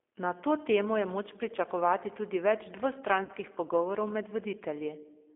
Na to temo je moč pričakovati tudi več dvostranskih pogovorov med voditelji.